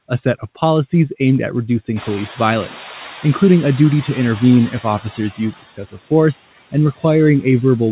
a set of policies aimed at reducing police violence, including a duty to intervene if officers use excessive force and requiring a verbal